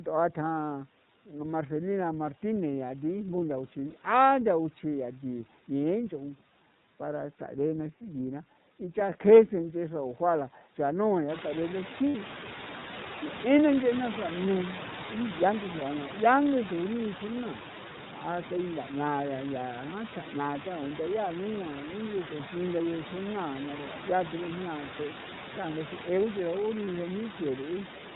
nt'ua than marcelina martinez yaa thi ijngo a ndaguchi aa ndaguchi yaa tii ye nch'on para starena singina icha kjesen nche xrou jua la chanua ya tare xii xue' ena nche na xra nu iya ngee xruana yan nge suri suna hasta inda na ya yaa ncha'na thao nthe ya nua suna roa yao turojian son tanda xe'e uxeri niter'ui